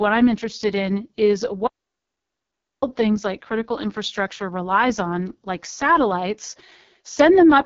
what I'm interested in is what build things like critical infrastructure relies on, like satellites, send them up